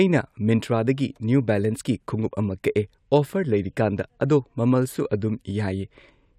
ꯑꯩꯅ ꯃꯤꯟꯇ꯭ꯔꯥꯗꯒꯤ ꯅ꯭ꯌꯨ ꯕꯦꯂꯦꯟꯁꯀꯤ ꯈꯨꯡꯎꯞ ꯑꯃ ꯀꯛꯑꯦ ꯑꯣꯐꯔ ꯂꯩꯔꯤꯀꯥꯟꯗ ꯑꯗꯣ ꯃꯃꯜꯁꯨ ꯑꯗꯨꯝ ꯌꯥꯏꯌꯦ